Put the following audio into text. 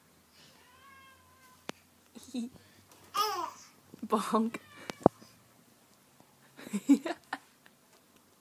Bonk. Hi,